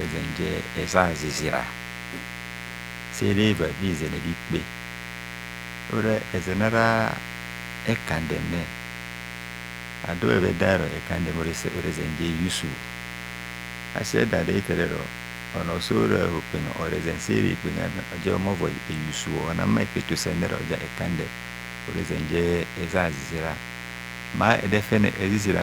ezen je zazizira sere va bha izen arikpe ora ezen ara ekaandem ado bhavi eda ero ekandem ora ezen je hubsub, asi edada eta ero onor so ra hokpengha or ezen se ra hekpengha jehem evoi eyu sub bha hekpa eto sere oja ekandem ora ezen je zazizira ma ede fene ezizira